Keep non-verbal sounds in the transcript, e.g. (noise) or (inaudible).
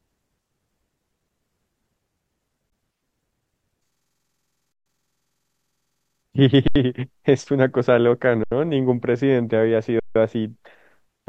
Y (laughs) es una cosa loca, ¿no? Ningún presidente había sido así